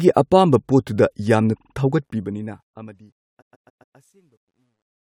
ꯑꯄꯥꯝꯕ ꯄꯣꯠꯇꯨꯗ ꯌꯥꯝꯅ ꯊꯧꯒꯠꯄꯤꯕꯅꯤꯅ ꯑꯃꯗꯤ ꯑꯁꯦꯡꯕ ꯄꯨꯛꯅꯤꯡ ꯌꯥꯝꯅ